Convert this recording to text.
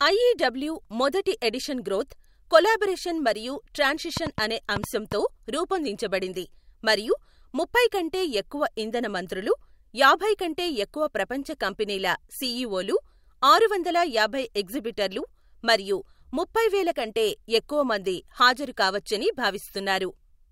IEW మొదటి edition growth, collaboration మరియు transition అనే అంశంతో రూపొందించబడింది మరియు ముప్పై కంటే ఎక్కువ ఇంధన మంత్రులు, యాభై కంటే ఎక్కువ ప్రపంచ కంపెనీల సీఈఓలు, ఆరువందల యాభై ఎగ్జిబిటర్లు మరియు ముప్పైవేల కంటే ఎక్కువమంది హాజరు కావచ్చని భావిస్తున్నారు.